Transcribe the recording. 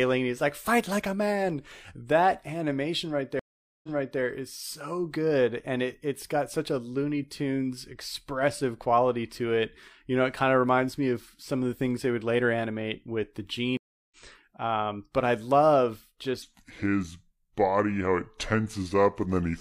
flailing. He's like, fight like a man. That animation right there is so good. And it, it's got such a Looney Tunes expressive quality to it. You know, it kind of reminds me of some of the things they would later animate with the genie. Um, but I love just his body, how it tenses up, and then he